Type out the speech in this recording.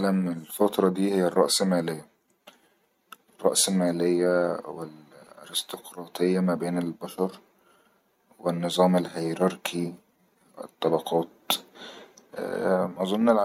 العالم في الفترة دي هي الرأسماليه الرأسماليه والارستقراطية ما بين البشر والنظام الهيروركي والطبقات أظن أن